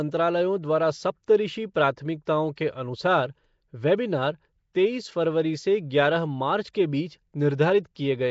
मंत्रालयों द्वारा सप्तऋषि प्राथमिकताओं के अनुसार वेबिनार तेईस फरवरी से ग्यारह मार्च के बीच निर्धारित किए